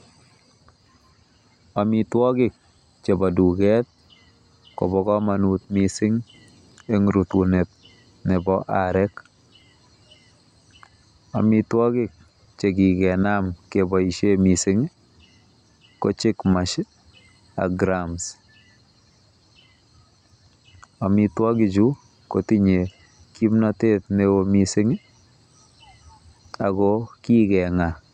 omitwogik chebo duketi ko bo komonut missing rutunet nebo arek, omitwogik chekigenam keboisien missing ko chick mash ak grams omitwogikchu kotinye kimnotet neo missing i ako kigeng'a